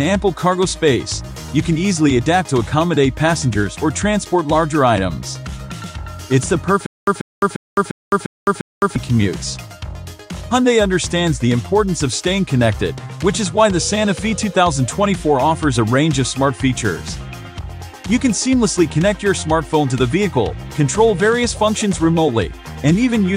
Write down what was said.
ample cargo space, you can easily adapt to accommodate passengers or transport larger items. It's the perfect commutes. Hyundai understands the importance of staying connected, which is why the Santa Fe 2024 offers a range of smart features. You can seamlessly connect your smartphone to the vehicle, control various functions remotely, and even use